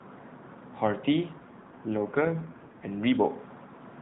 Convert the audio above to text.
Horti Loacker and Reebok